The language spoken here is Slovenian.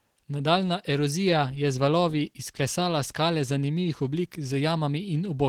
Nadaljnja erozija je z valovi izklesala skale zanimivih oblik z jamami in